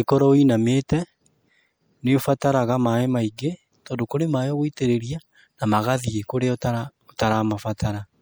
ũngĩkorwo wĩinamĩte nĩũbataraga maaĩ maingĩ tondũ kũrĩ maaĩ ũgũitĩrĩria na magathiĩ kũrĩa ũtaramabatara.